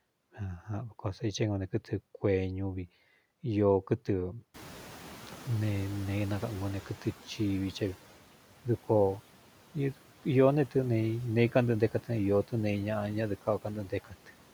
kɨɨko se iché éng ne kɨtɨ kueñúvi i kɨtɨ ne ne inakaꞌngu ne kɨtɨ chivi cévi dko īó ne tɨ́ ne ikantɨꞌɨ ntéka tɨ ió tɨ́ neiñaꞌa ñadɨ káva kantɨꞌɨ nté ka tɨ.